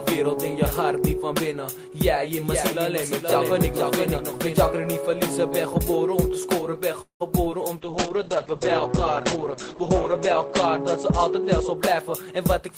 wereld in je hart die van binnen Jij in mijn ziel, alleen met jou kan ik nog winnen Met jou kan ik niet verliezen, ben geboren om te scoren Ben geboren om te horen dat we bij elkaar horen We horen bij elkaar, dat ze altijd wel zo blijven En wat ik